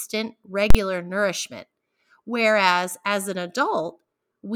regular nourishment. Whereas as an adult, we